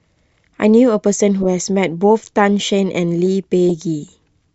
I knew a person who has met both Tan Shen and Lee Peh Gee